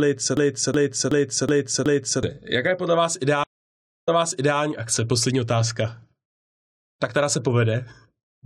se Dobře, jaká je podle vás ideální akce? Poslední otázka. Tak teda se povede?